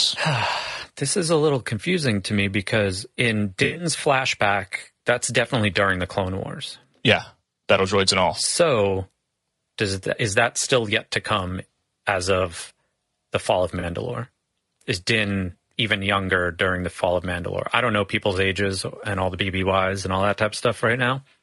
this is a little confusing to me because in Din's flashback, that's definitely during the Clone Wars. Yeah, battle droids and all. So does it, is that still yet to come as of the fall of Mandalore? Is Din even younger during the fall of Mandalore? I don't know people's ages and all the BBYs and all that type of stuff right now